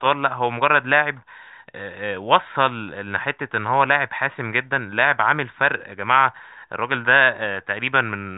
لا هو مجرد لاعب آه، آه، وصل لحتة ان هو لاعب حاسم جدا لاعب عامل فرق يا جماعة الراجل ده آه، تقريبا من